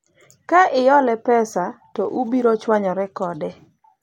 ka ihole pesa to ubiro chwanyore kode